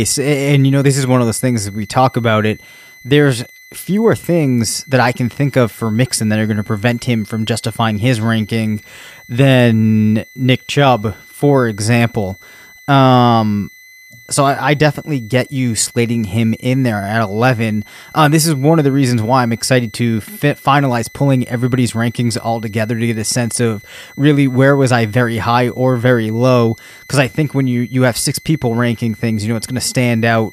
And, and you know, this is one of those things that we talk about it. There's fewer things that I can think of for Mixon that are going to prevent him from justifying his ranking than Nick Chubb, for example. Um, so I, I, definitely get you slating him in there at 11. Uh, this is one of the reasons why I'm excited to finalize pulling everybody's rankings all together to get a sense of really where was I very high or very low. Because I think when you, you have six people ranking things, you know, it's going to stand out